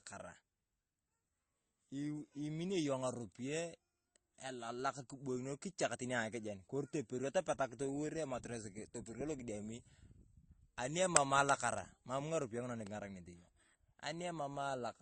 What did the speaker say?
alakara. Iminio yong ng'aropiyae elalak kibokinor teni kichak ang’akejen kori toperio topetak toliwor ematires toper alokidiami. Ani emam alakara emam ng'aropiyae ng'una nyikang’a rakinete yong. Ani emam alakara